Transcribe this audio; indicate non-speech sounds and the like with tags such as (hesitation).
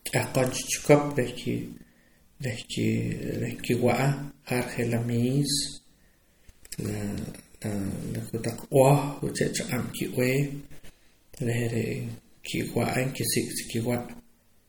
ch'ahqon cha chikop reh kie reh kie reh nkiwa'a ja'ar je' la miis la (hesitation) la kotaq b'oh wiche' chaq'ab' kib'ee reh re' kiwa'a y nkisik' sa kiwa'